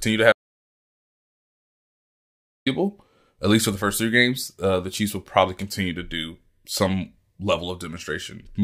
continue to have foreseeable, at least for the first three games. Uh, the Chiefs will probably continue to do some level of demonstration